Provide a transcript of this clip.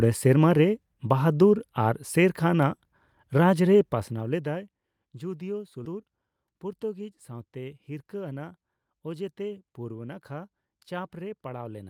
ᱥᱮᱨᱢᱟ ᱨᱮ ᱵᱟᱦᱟᱫᱩᱨ ᱟᱨ ᱥᱮᱨ ᱠᱷᱟᱱ ᱟᱜ ᱨᱟᱡᱽ ᱨᱮ ᱯᱟᱥᱱᱟᱣ ᱞᱮᱫᱟᱭ, ᱡᱚᱫᱤᱚ ᱥᱩᱞᱛᱟᱱ ᱵᱟᱦᱟᱫᱩᱨ ᱯᱩᱨᱛᱩᱜᱤᱡ ᱥᱟᱸᱣᱛᱮ ᱦᱤᱨᱠᱟᱹ ᱟᱱᱟᱜ ᱚᱡᱮᱛᱮ ᱯᱩᱨᱵᱚ ᱱᱟᱠᱷᱟ ᱪᱟᱯᱨᱮ ᱯᱟᱲᱟᱣ ᱞᱮᱱᱟᱭ